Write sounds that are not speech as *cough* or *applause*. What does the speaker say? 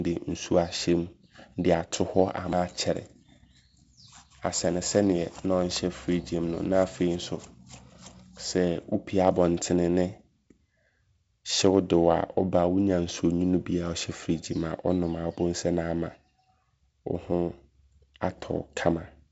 de nsuo ahyɛm de ato hɔ ma na akyɛre. *noise* Asiane sɛneɛ ne ɔnhyɛ fridge mu no. Na afei nso sɛ wopie abɔntene ne hyew de wo a, wo ba a wonya nsuo nwunu bia ɔhyɛ fridge mu a wonom a wobɛhu sɛ na ama wo ho ato wo kama.